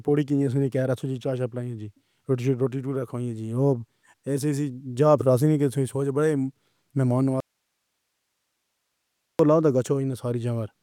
پوری چاہ دی چاشنی روٹی ٹُٹی کھائیے جی ایسے اِس جگت توں سوچو وڈے۔ میں مننا چکر لا تاں زندگی ساری زمانہ۔